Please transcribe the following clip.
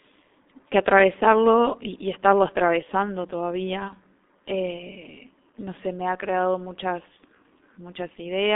que atravesarlo y, estarlo atravesando todavía, eh, no sé, me ha creado muchas, muchas ideas